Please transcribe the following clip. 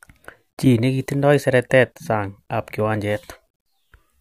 Chi nikitindo seretet sang ab kiwanjet.